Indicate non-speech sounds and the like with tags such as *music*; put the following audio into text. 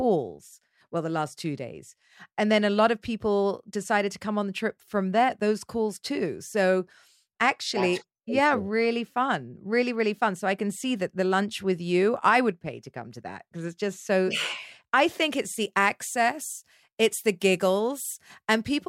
calls well the last two days and then a lot of people decided to come on the trip from there those calls too so actually yeah really fun really really fun so i can see that the lunch with you i would pay to come to that because it's just so *laughs* i think it's the access it's the giggles, and people